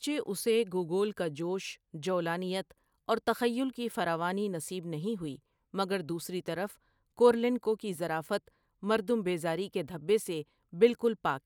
اسے گوگول کا جوش، جولانیت اور تخیل کی فراوانی نصیب نہیں ہوئی مگر دوسری طرف کورولینکو کی ظرافت مردم بیزاری کے دھبے سے بالکل پاک